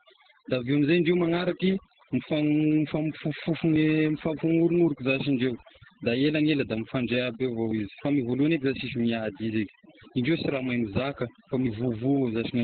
da avy eo amin'izay indreo magnaraky mifagn- mifampifofogna mifampignorognoroka zashy indreo, da ela ny ela da mifandray aby avao izy fa ame voalohany eky zashy sisy miady izy eky, indreo sy raha mahay mizaka fa mivovo zashy ny